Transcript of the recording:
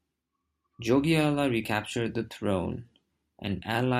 Jogaila recaptured the throne and allied